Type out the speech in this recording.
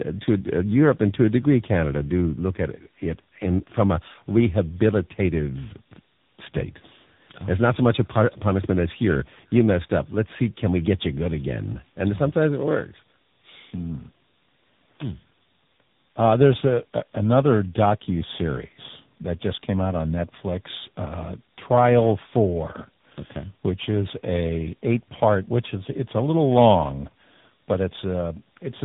uh, to uh, Europe and to a degree Canada do look at it, in from a rehabilitative state. Ah. It's not so much a punishment as here. You messed up. Let's see, can we get you good again? And sometimes it works. Hmm. Hmm. Uh, there's a, a, another docu series that just came out on Netflix, uh, Trial Four, okay. which is a eight part, which is it's a little long, but it's a it's